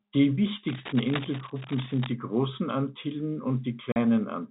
Die wichtigsten Inselgruppen sind die Großen Antillen und die Kleinen